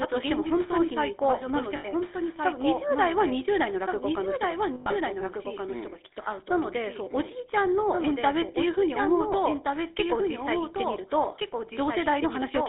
あと現実逃避に行く場所としても本当に最高なので、多分20代は20代の落語家の人がきっと合うと思うし、うん、なのでそうおじいちゃんのエンタメっていうふうに思うと結構実際行ってみると。上世代の話を聞